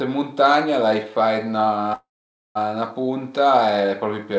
ën muntagna, l'ai fait 'na punta e al e propi piazume